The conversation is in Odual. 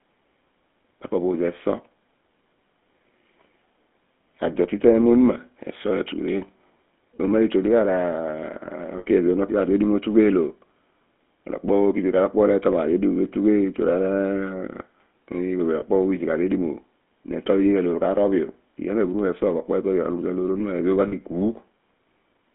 ipa okpo lo no use eso adeity teemu ouuma. eso natughuneen. omo itodigh ara kezo nokigha te- dum otughel o itodigh ara iwiri wiri okpo bho netolgha tedum o no okpo nedighi la loor karobhi o no nee eso po okpo ipa bho irol umu ta loor onuuma. no kolgha iguugh.